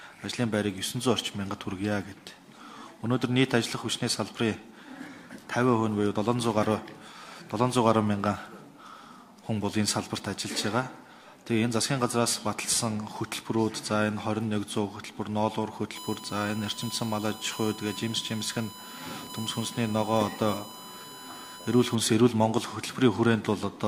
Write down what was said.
ажлын байрыг 900 орчим мянгад хүргье гэд. Өнөөдөр нийт ажиллах хүчний салбарын 50% буюу 700 гаруй 700 гаруй мянган хүн бол энэ салбарт ажиллаж байгаа. Тэгээ энэ засгийн газраас баталсан хөтөлбөрүүд за энэ 2100 хөтөлбөр, ноолуур хөтөлбөр, за энэ эрчимцэн малаж хуу тэгээ жимс жимсхэн төмс хүнсний ногоо одоо эрүүл хүнс эрүүл Монгол хөтөлбөрийн хүрээнд бол одоо